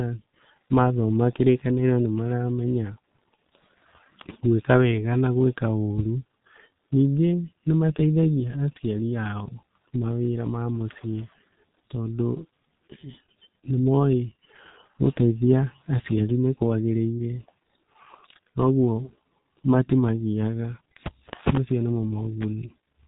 mathoma kĩrĩkanĩro nĩmaramenya gwĩka wega na gwĩka ũru. Ningĩ nĩmateithagia aciari ao mawĩra ma mũciĩ, tondũ nĩmoĩ gũteithia aciari nĩkwagĩrĩire ũguo matimagiyaga, macio nĩmo moguni.